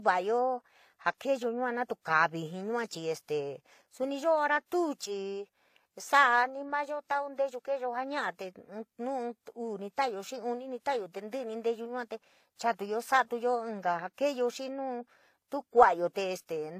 chuvayo jaa keeyo yua natu kaa vijiin yua, chii este suni ioo ora tuu, chii sa’ani mayo tau nteyuu jaa keeyo jaa ña’a, tee nuu ioo uu ni ta’ayo, xii uni ni ta’ayo, te ntí’ni nteyuu, yuate chaatuyo, sa’atuyo inka jaa keeyo xii nu tuu kua’ayo te este